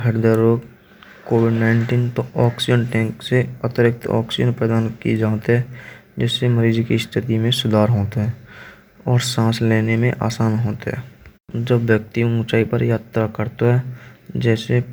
हृदय रोग, कोविड उन्नीस तो ऑक्सीजन टैंक से अतिरिक्त ऑक्सीजन प्रदान किये जात है। जिस से मरीज की स्थिति में सुधार होत है और सांस लेने में आसान होते है। जब व्यक्ति ऊँचाई पर यात्रा करत हैं जैसे